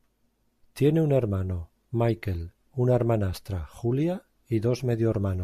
Tiene un hermano, Michael, una hermanastra, Julia, y dos medios hermanos,